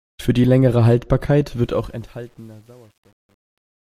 Für die längere Haltbarkeit wird auch enthaltener Sauerstoff durch Stickstoff